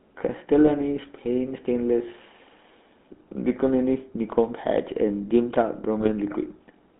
Castellani's Paint Stainless Nicotinell Nicotine Patch and Dimetapp Brompheniramine Liquid